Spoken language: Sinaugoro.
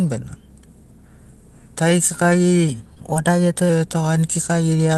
bena tari kika geri oda getore togani kika geri